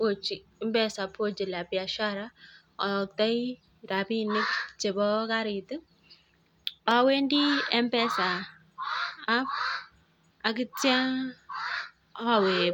mpesa pochi la biashara, ayoktoi rapinik chepo karit, awendi mpesa app aneitio awe